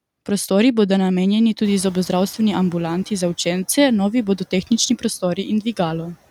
Prostori bodo namenjeni tudi zobozdravstveni ambulanti za učence, novi bodo tehnični prostori in dvigalo.